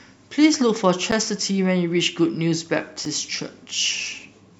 please look for Chasity when you reach Good News Baptist Church